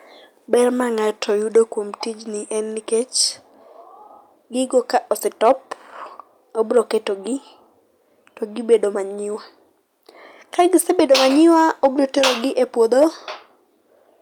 Ber ma ng'ato yudo kuom tijni en nikech gigo ka osetop to obiro ketogi to gibedo manyiwa. Ka gisebedo manyiwa obiro terogi e puodho,